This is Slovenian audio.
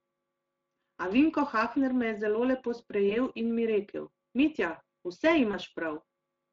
A Vinko Hafner me je zelo lepo sprejel in mi rekel: 'Mitja, vse imaš prav!